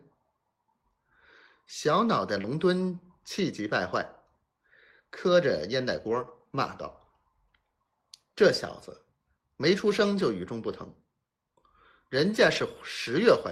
？”小脑袋龙墩气急败坏，磕着烟袋锅骂道：“这小子没出生就与众不同，人家是十月怀